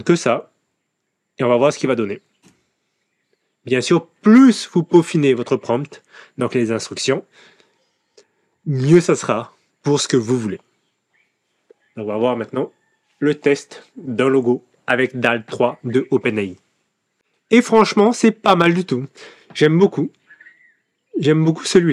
que ça et on va voir ce qu'il va donner. Bien sûr, plus vous peaufinez votre prompt, donc les instructions, mieux ça sera pour ce que vous voulez. on va voir maintenant le test d'un logo avec DAL 3 de OpenAI. Et franchement, c'est pas mal du tout. J'aime beaucoup. J'aime beaucoup celui-là.